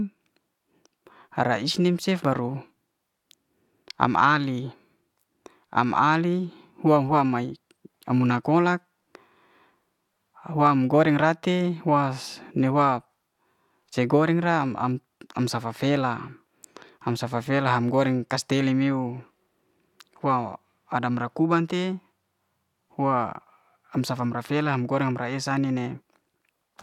ara es nem cef baru am ali, am ali huaw hua mae am muna kolak hu'wam goreng rati huwa newak se goreng ra am am safa fela. am safa fela am goreng kastele miuw wa adam ra kuban te, hua am safa ra fela la goreng am ra esa ni ne